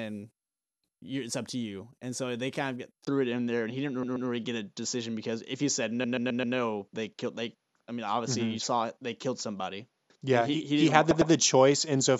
then it's up to you. And so they kind of threw it in there, and he didn't really get a decision because if he said no, they killed. They, I mean, obviously mm-hmm. you saw it, they killed somebody. Yeah, he, he, he had the choice insofar